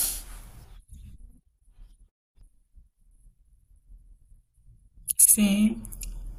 Sim.